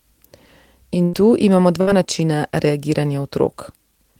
In tu imamo dva načina reagiranja otrok.